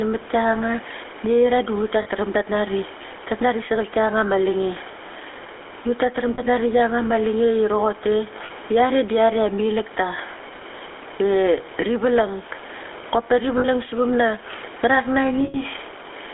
namat kianga. Eira da quir tataram tat nari. Tat nari sagal kianga ma lange, quir tataram dat nari yanga ma lange iroqote yare di yare ma ilak ta. Ve ri valang, kopa ri valang savam na, qarak nangi